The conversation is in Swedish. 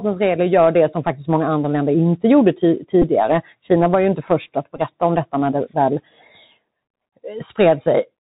regler gör det som faktiskt många andra länder inte gjorde tidigare. Kina var ju inte först att berätta om detta när det väl spred sig